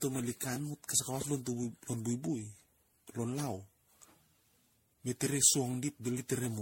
malik an kasai kawas lonep buibui o lonlau, met rere song dit bel dit rere